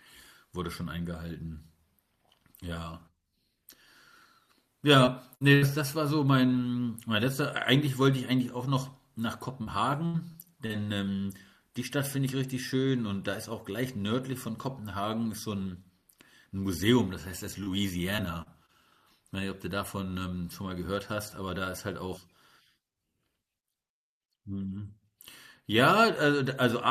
wurde schon eingehalten. Ja. Ja, nee, das, das war so mein, mein letzter. Eigentlich wollte ich eigentlich auch noch nach Kopenhagen, denn ähm, die Stadt finde ich richtig schön und da ist auch gleich nördlich von Kopenhagen ist so ein, ein Museum, das heißt das Louisiana. Ich weiß nicht, ob du davon ähm, schon mal gehört hast, aber da ist halt auch. Ja, also, also A,